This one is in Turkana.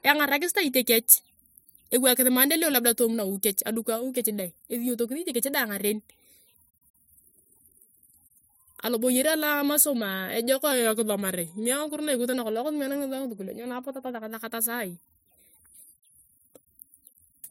engakis ta itiekech ewakis maendeleo labda tomaa nawi kech aduko awi kech deng ethiyotokis itiekech deng ngaren. Aloboyer aloa masomoaa ejok akisomare kime ngakiro naikote nakolong kosi kimianakinea sua nyonu apot asakasakat saii.